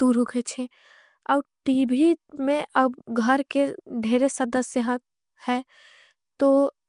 दूर होगईच्छे टीवी में गहर के धेरे सदस्यहत। है